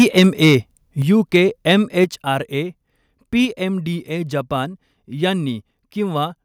EMA, UK MHRA, PMDA Japan यांनी किंवा